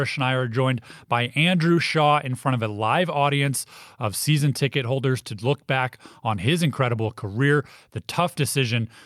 and I are joined by Andrew Shaw in front of a live audience of season ticket holders to look back on his incredible career, the tough decision